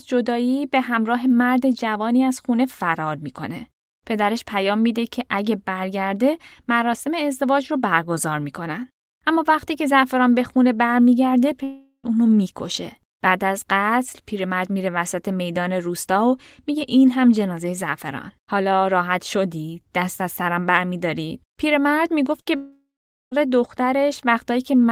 جدایی به همراه مرد جوانی از خونه فرار میکنه. پدرش پیام میده که اگه برگرده مراسم ازدواج رو برگزار میکنن. اما وقتی که زعفران به خونه برمیگرده اونو میکشه. بعد از قتل پیرمرد میره وسط میدان روستا و میگه این هم جنازه زعفران. حالا راحت شدی؟ دست از سرم برمیداری؟ پیرمرد میگفت که دخترش وقتایی که